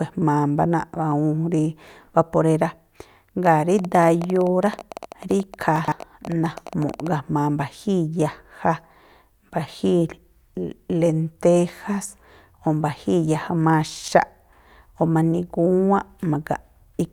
ejmaa mbá náa̱ꞌ awúún rí baporérá. Jngáa̱ rí daan yoo rá, rí ikhaa najmu̱ꞌ ga̱jma̱a mba̱jíi̱ yaja, mba̱jíi̱ lentéjás, o̱ mba̱jíi̱ yaja maxaꞌ, o̱ ma̱ni̱ gúwánꞌ ma̱ga̱nꞌ.